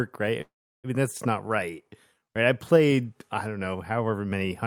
right? I mean, that's just not right. Right? I played I don't know, however many